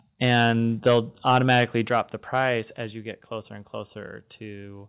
and they'll automatically drop the price as you get closer and closer to